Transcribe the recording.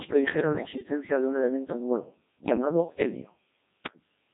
predijeron la existencia de un elemento nuevo, llamado helio.